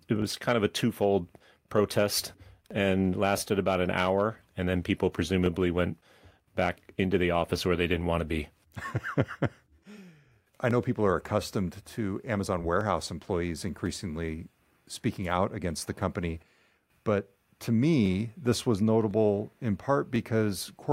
it was kind of a twofold protest and lasted about an hour. And then people presumably went back into the office where they didn't want to be. I know people are accustomed to Amazon warehouse employees increasingly speaking out against the company. But to me, this was notable in part because